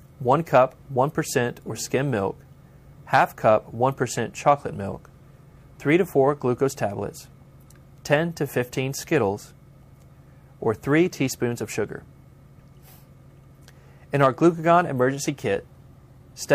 one cup 1% or skim milk, half cup 1% chocolate milk, 3 to 4 glucose tablets, 10 to 15 Skittles, or 3 teaspoons of sugar. In our glucagon emergency kit,